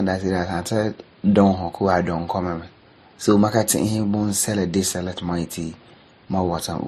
daaseere a ta'am ta sum fu koo a sum kɔma mɛ. So, ma ka ti'isɛ bunsɛla de sɛla ti ma wa yeti ma wa bɔta n